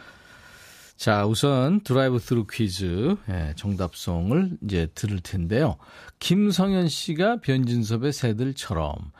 자, 우선 드라이브 스루 퀴즈 예, 정답송을 이제 들을 텐데요. 김성현 씨가 변진섭의 새들처럼